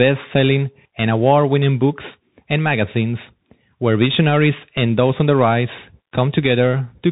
best selling and award winning books and magazines, where visionaries and those on the rise come together to